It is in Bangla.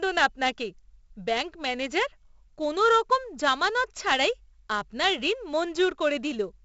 আপনাকে! ব্যাঙ্ক ম্যানেজার কোনোরকম জামানত ছাড়াই আপনার ঋণ মঞ্জুর করে দিল!